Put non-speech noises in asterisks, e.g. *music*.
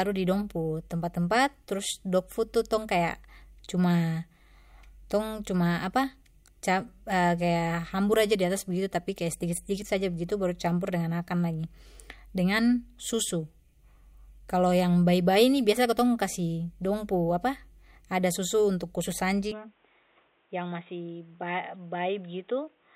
di dong pu tempat tempat trus dogfood tu kaya cuma tong cuma *hesitation* kaya hambur aja di atas begitu tapi kaya sdikit sdikit saja begitu baru campur dengan akan lagi, dengan susu, kalo yang bayi bayi ini biasa kitong kasih dong punya *hesitation* ada susu untuk khusus anjing yang masih ba-bayi begitu